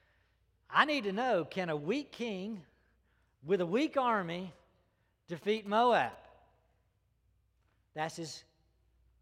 I need to know can a weak king with a weak army defeat Moab? That's his